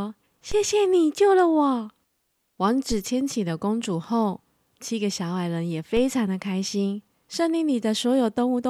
：“谢谢你救了我。”王子牵起了公主后，七个小矮人也非常的开心。森林里的所有动物都